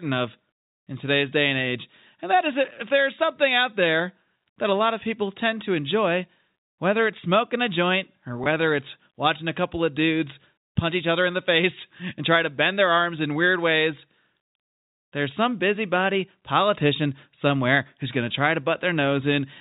of in today's day and age, and that is if there's something out there that a lot of people tend to enjoy, whether it's smoking a joint or whether it's watching a couple of dudes punch each other in the face and try to bend their arms in weird ways. There's some busybody politician somewhere who's going to try to butt their nose in